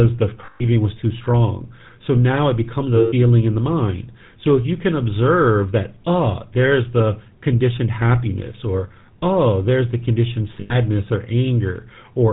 the craving was too strong. So now it becomes a feeling in the mind. So if you can observe that, ah, oh, there's the conditioned happiness or oh, there's the conditioned sadness or anger, or